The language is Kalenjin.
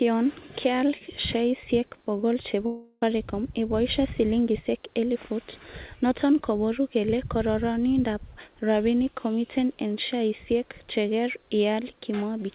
yon keal sheaisiek bogol chebo Safaricom iboishe silingisiek elifut, noton koboru kele kororonindab rabinik komiten en sheaisiek cheker ial, Kimwa